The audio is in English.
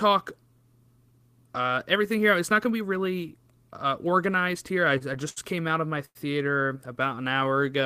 talk uh, everything here. It's not going to be really uh, organized here. I, I just came out of my theater about an hour